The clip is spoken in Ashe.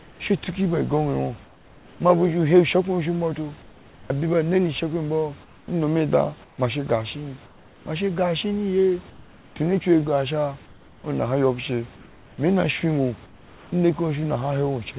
sai tuke ye igoŋ yɔɔ amma buko jeh ju nani shɛpa hou su muko unomi dɛh ma sai gashi yem masai gashiyem niyeh ton nochu gasa onahɛ yɔɔkeche imi na soyɔɔ nikeyɔɔ unahɛ heyɔɔ chai